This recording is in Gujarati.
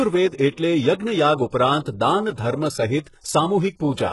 યજુર્વેદ એટલે યજ્ઞયાગ ઉપરાંત દાન ધર્મ સહિત સામૂહિક પૂજા.